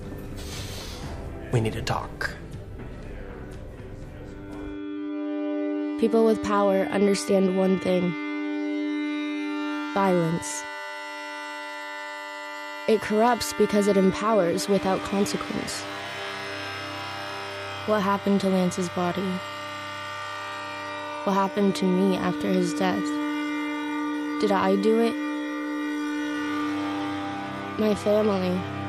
We need to talk. People with power understand one thing violence. It corrupts because it empowers without consequence. What happened to Lance's body? what happened to me after his death. Did I do it? My family,